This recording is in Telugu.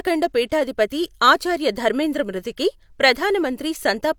పీఠాధిపతి ఆచార్య ధర్మేంద్ర మృతికి ప్రధానమంత్రి సంతాపం